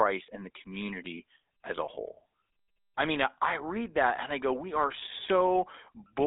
Christ and the community as a whole. I mean, I read that and I go, we are so